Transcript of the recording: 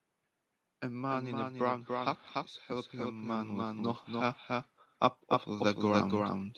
A man in a brown hat is helping a man with no hair up off the ground.